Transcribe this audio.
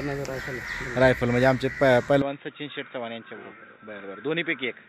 rifle rifle म्हणजे आमचे पैलवान सचिन शेठ चव्हाण यांच्याबरोबर बरं बरं दोन्हीपैकी एक